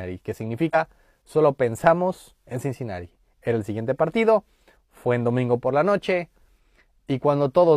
que significa solo pensamos en Cincinnati. Era el siguiente partido, fue en domingo por la noche y cuando todos